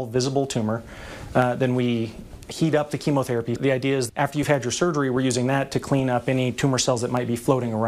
visible tumor. Uh, then we heat up the chemotherapy. The idea is after you've had your surgery, we're using that to clean up any tumor cells that might be floating